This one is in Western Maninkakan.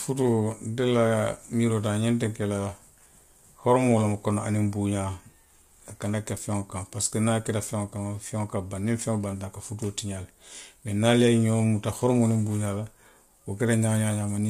Futuo nte lamiiroo to a ňanta ke lahoromoo le kono aniŋ bunňaa. A kana ke feŋo kaŋ parisiko niŋ a keta feŋo kaŋ, feŋo ka baŋ ne, niŋ feŋo banta a ka futuo tiňaa le. Mee niŋ ali ňoo muta horomoo niŋ bunňaa la, wo keta ňaa woo ňaa ňaama niŋ